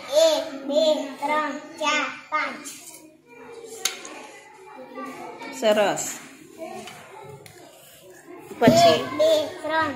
સરસ પછી